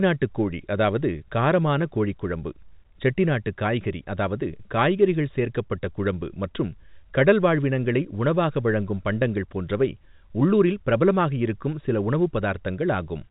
செட்டிநாட்டு கோழி அதாவது காரமான கோழி குழம்பு, செட்டிநாட்டு காய்கறி அதாவது காய்கறிகள் சேர்க்கப்பட்ட குழம்பு மற்றும் கடல் வாழ்வினங்களை உணவாக வழங்கும் பண்டங்கள் போன்றவை உள்ளூரில் பிரபலமாக இருக்கும் சில உணவுப் பதார்த்தங்கள் ஆகும்.